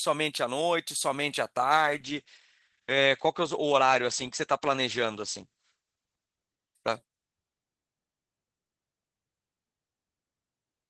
somente à noite, somente à tarde? É, qual que é o horário assim que você está planejando assim? Tá?